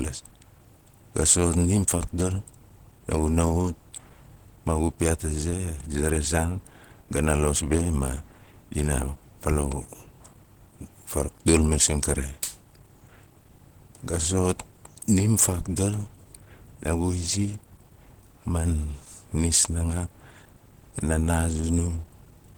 balas. Ga soxot nim faagdal. masing kari gaso ot nim faagdal naagu izi maan nis naaga; naanaa zunun